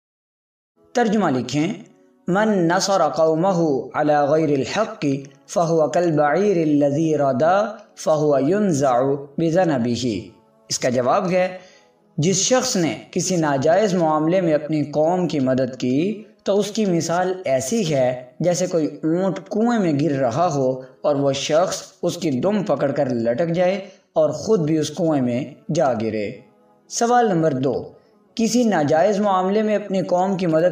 एक तर्जुमा लिखें मन नसर कौमह अला गैरहक़ फ़हुआ कलबाईरदी रदा फ़हुआ यनज़ाउ बिजनबी इसका जवाब है जिस शख्स ने किसी नाजायज़ मामले में अपनी कौम की मदद की तो उसकी मिसाल ऐसी है जैसे कोई ऊँट कुएं में गिर रहा हो और वह शख्स उसकी दुम पकड़कर लटक जाए और ख़ुद भी उस कुएं में जा गिरे सवाल नंबर दो किसी नाजायज़ मामले में अपनी कौम की मदद